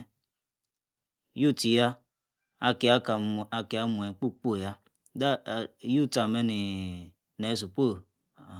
yiu- tchi yah. akiaka- muenyi kpo- kpo yah. dah- ah you tcha- ah meh nii neeh- suppose,